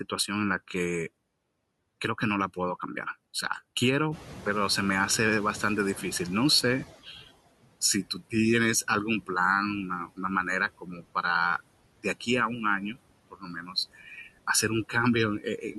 situación en la que creo que no la puedo cambiar. O sea, quiero, pero se me hace bastante difícil. No sé si tú tienes algún plan, una, una manera como para de aquí a un año, por lo menos, hacer un cambio en en